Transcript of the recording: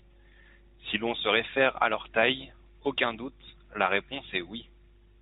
Si l'on se réfère à leur taille, aucun doute, la réponse est oui.